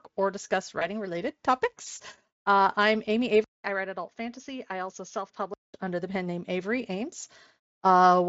or discuss writing related topics. Uh, I'm Amy Avery. I write adult fantasy. I also self publish under the pen name Avery Ames. Uh,